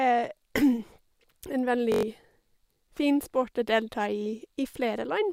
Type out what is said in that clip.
er en veldig fin sport å delta i i flere land.